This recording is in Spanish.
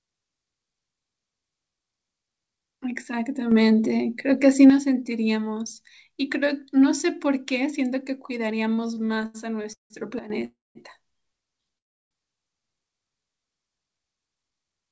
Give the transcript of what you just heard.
Exactamente, creo que así nos sentiríamos y creo, no sé por qué, siento que cuidaríamos más a nuestro planeta.